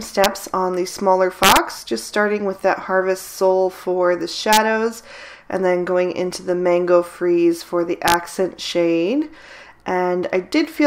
steps on the smaller fox, just starting with that harvest soul for the shadows, and then going into the mango freeze for the accent shade. And I did feel